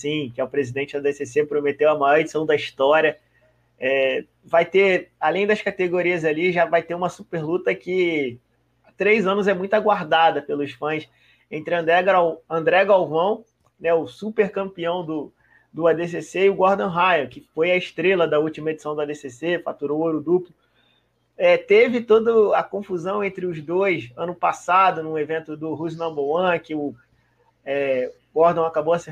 Jacin, que é o presidente da ADCC, prometeu a maior edição da história. É, vai ter, além das categorias ali, já vai ter uma super luta que há três anos é muito aguardada pelos fãs entre André, Gal, André Galvão, né, o super campeão do, do ADCC, e o Gordon Ryan, que foi a estrela da última edição do ADCC, faturou ouro duplo é, teve toda a confusão entre os dois ano passado, num evento do Who's Number One, que o é, Gordon acabou